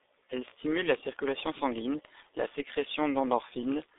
Elle stimule la circulation sanguine, la sécrétion d'endorphines